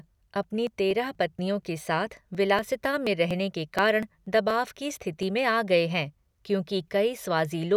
अपनी तेरह पत्नियों के साथ विलासिता में रहने के कारण दबाव की स्थिति में आ गए हैं, क्योंकि कई स्वाज़ी